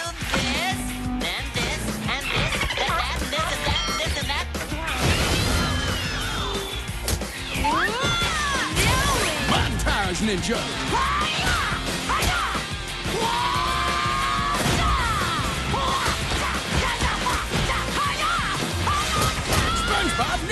this, then this, and this, then that, this and that, this and that. Montage Ninja. SpongeBob